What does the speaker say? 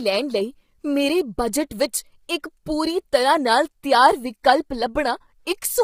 ਲੈਣ ਲਈ ਮੇਰੇ ਬਜਟ ਵਿੱਚ ਇੱਕ ਪੂਰੀ ਤਰ੍ਹਾਂ ਨਾਲ ਤਿਆਰ ਵਿਕਲਪ ਲੱਭਣਾ ਇੱਕ